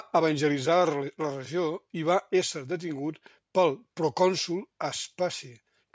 evangelitzar la regió i va ésser detingut pel procònsol Aspasi,